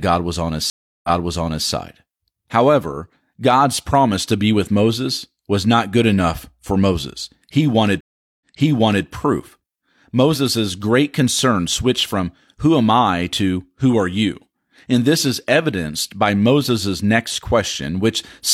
God was on his side. However, God's promise to be with Moses was not good enough for Moses. He wanted proof. Moses' great concern switched from who am I to who are you? And this is evidenced by Moses' next question, which